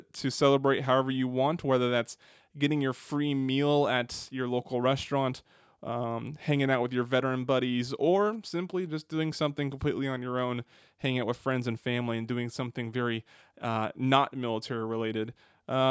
to celebrate however you want, whether that's getting your free meal at your local restaurant um, hanging out with your veteran buddies, or simply just doing something completely on your own, hanging out with friends and family, and doing something very uh, not military related. Uh,